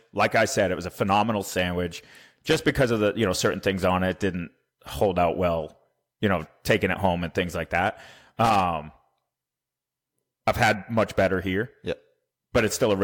like I said, it was a phenomenal sandwich. Just because of the you know certain things on it didn't hold out well, you know, taking it home and things like that. Um, I've had much better here. Yeah. But it's still a